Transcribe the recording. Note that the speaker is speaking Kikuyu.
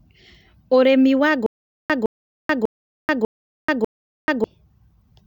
Ũrĩmi wa ngũkũ